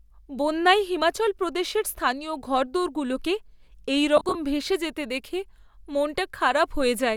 বন্যায় হিমাচল প্রদেশের স্থানীয় ঘর দোরগুলোকে এইরকম ভেসে যেতে দেখে মনটা খারাপ হয়ে যায়।